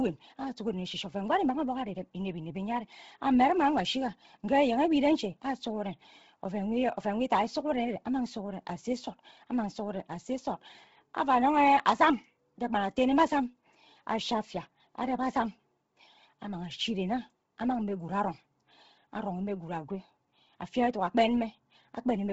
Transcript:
uwen awo sughuren eshi eshi oven awoarimam obok ajod irem ineb ineb inye ari ame eri mme nwe ashiga nghe enyen ewe ire nje awo sughure oven itai sughuren ire anaang sughore ase nsod mma sughuren ase nsod ava arong azam mbiakpan atene mme azam ashi asfia areb azam amang oshi ren anh annang mme gwud arong arong mme gwud akwo afe eduk agben mme agbeni mme